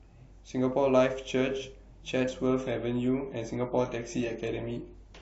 Singapore Life Church Chatsworth Avenue and Singapore Taxi Academy